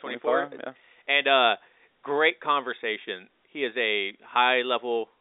24. yeah. And uh, great conversation. He is a high level